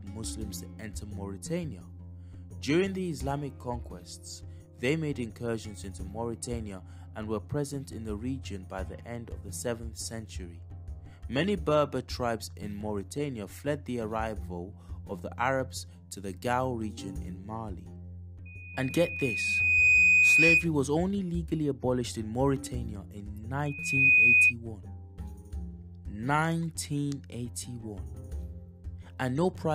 Muslims to enter Mauritania. During the Islamic conquests, they made incursions into Mauritania and were present in the region by the end of the 7th century. Many Berber tribes in Mauritania fled the arrival of the Arabs to the Gao region in Mali. And get this, slavery was only legally abolished in Mauritania in 1981. 1981. And no prizes